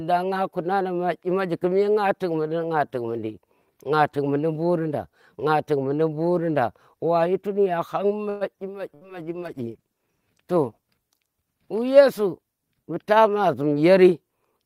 lendan nga kuna nda maƙi maƙi kime nga tik mundan, nga tik muundi, nga tik muundi mburinda nga tik munrinda nga wayi tun ya hang maƙi maƙi maoƙi. To buri yesu mbu ta ma ziim yari